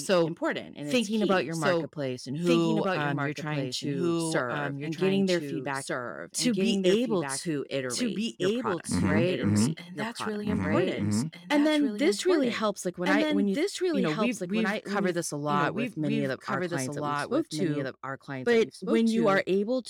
important and it's key. So thinking about your marketplace and who um, you're trying to serve and getting their feedback to be able to iterate your product, mm-hmm, right? And, mm-hmm. and that's really important and then this really helps like when i when you you know we've we've covered this a lot with many of the, our clients that we've spoke to